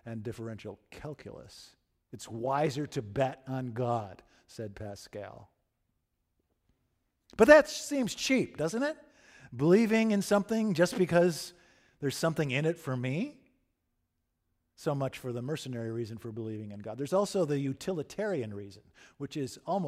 and differential calculus. It's wiser to bet on God, said Pascal. But that seems cheap, doesn't it? Believing in something just because there's something in it for me? So much for the mercenary reason for believing in God. There's also the utilitarian reason, which is almost